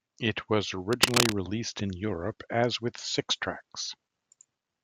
It was originally released in Europe as with six-tracks.